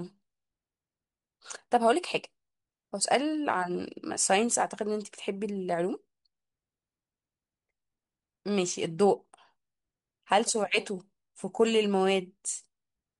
طب هقولك حاجة بسأل عن ساينس اعتقد ان انت بتحبي العلوم ماشي الضوء هل سرعته في كل المواد